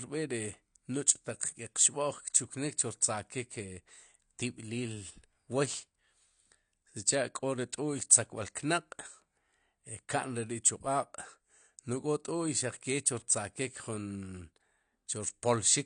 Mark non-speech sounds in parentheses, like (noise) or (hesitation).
ri nuch'taq xb'o'x ri ki'chuknik chu rtzakik e (hesitation) rtib'liil wooy sicha'k'o ri t'u'y tzakb'al knaq' ka'n re ri chu q'aaq' nu'j k'o t'u'y xaq ke chu rtzakik jun chu rpolxik,